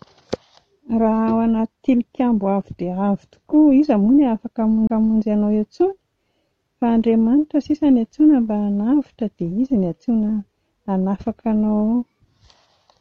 Raha ao anaty tilikambo avo dia avo tokoa iza moa no afaka hamonjy anao eo intsony? Andriamanitra sisa no antsoina mba hanavotra dia Izy no antsoina hanafaka anao ao